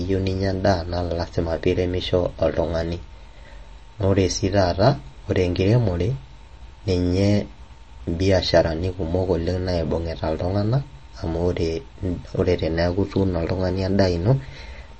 iyou ninya endaa naa ilasila pee iremisho ira oltung'ani. Naa ore sii taata ore enkiremore ninye imbiasharani kumok naibungita iltung'ana, amu ore teneaku ituuno oltung'ani endaa ino